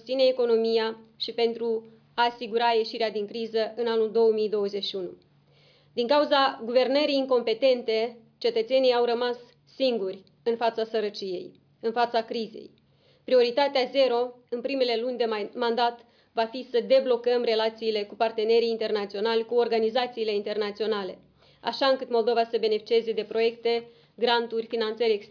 susține economia și pentru a asigura ieșirea din criză în anul 2021. Din cauza guvernării incompetente, cetățenii au rămas singuri în fața sărăciei, în fața crizei. Prioritatea zero, în primele luni de mandat, va fi să deblocăm relațiile cu partenerii internaționali, cu organizațiile internaționale, așa încât Moldova să beneficieze de proiecte granturi, finanțări